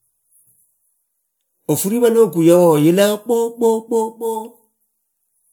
ofuripǝ lo okuyǝ wɔɔ yɨ lǝ kpookpo kpookpo